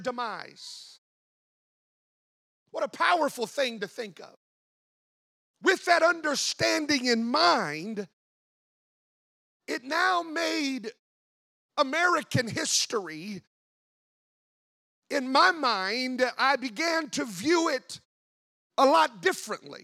demise. What a powerful thing to think of. With that understanding in mind, it now made American history. In my mind, I began to view it a lot differently